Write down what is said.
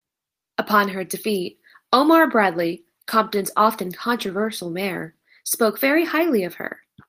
Upon her defeat, Omar Bradley, Compton's often controversial mayor, spoke very highly of her.